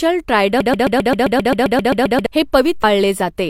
ट्रायडमचा हे पवित्र पाळले जाते.